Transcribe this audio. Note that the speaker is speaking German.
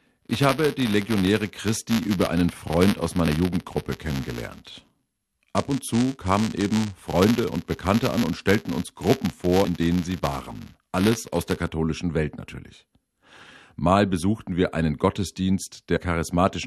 Ich habe die Legionäre Christi über einen Freund aus meiner Jugendgruppe kennengelernt. Ab und zu kamen eben Freunde und Bekannte an und stellten uns Gruppen vor, in denen sie waren. Alles aus der katholischen Welt natürlich. Mal besuchten wir einen Gottesdienst der charismatischen